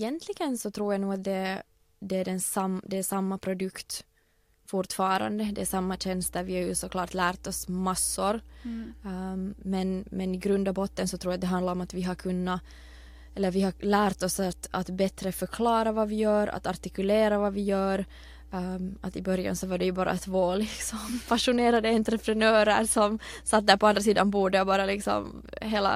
egentligen så tror jag nog att det, det, är, den sam, det är samma produkt fortfarande. Det är samma tjänster. Vi har ju såklart lärt oss massor. Mm. Um, men, men i grund och botten så tror jag att det handlar om att vi har kunnat eller vi har lärt oss att, att bättre förklara vad vi gör, att artikulera vad vi gör. Um, att i början så var det ju bara två liksom, passionerade entreprenörer som satt där på andra sidan bordet och bara liksom hela,